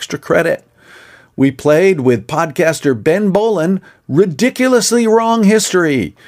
extra credit. We played with podcaster Ben Bowlin Ridiculously Wrong History,